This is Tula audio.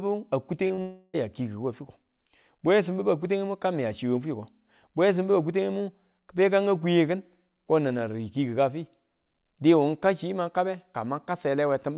bibu a kuta̱ngimu ya ki̱kiku we fiko, bwesim biba kuta̱ngimu miya chi we fiko, bwesim biba kutengimu beka ngau kwiye kin ko nin ni ri kiikiku a fi diu n kau chimang kabe ka mang kau sele we tumbube